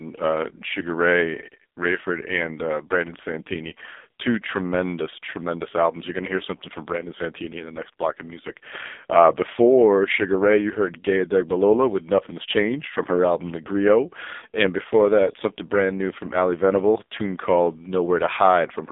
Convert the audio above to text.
uh, Sugar Ray Rayford and uh, Brandon Santini two tremendous, tremendous albums. You're going to hear something from Brandon Santini in the next block of music. Uh, before Sugar Ray, you heard Gaye Adegbalola with Nothing's Changed from her album The Griot. And before that, something brand new from Ally Venable, tune called Nowhere to Hide from